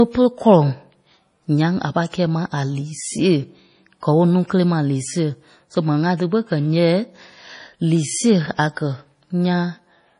pere kɔ̀lɔŋ. Ǹyaŋ a pâi kɛ̂i ma a lii sêe, gɛ ɓo núu kélee ma a lii sêe. So m̀ɛni ŋai tí ɓé gɛ̀ nyɛɛ lii sêe a gɛ̀ ńyãa